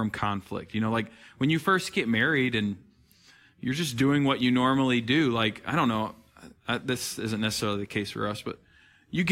conflict. You know, like when you first get married and you're just doing what you normally do. Like I don't know, I, this isn't necessarily the case for us, but you get